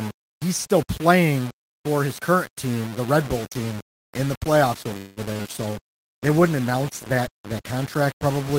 he's still playing for his current team, the Red Bull team, in the playoffs over there. So they wouldn't announce that that contract probably